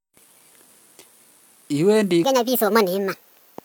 iwendi kenya pisomani iman